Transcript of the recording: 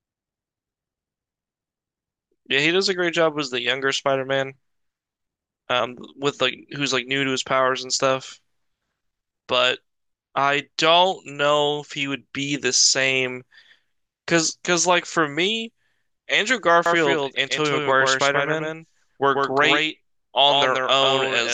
yeah, he does a great job as the younger Spider-Man, um, with like who's like new to his powers and stuff. But I don't know if he would be the same, cause, cause like for me. Andrew Garfield and Tobey Maguire's Spider-Man were great on their own as